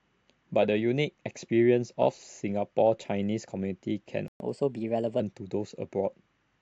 but the unique experience of Singapore's Chinese community can also be relevant to those abroad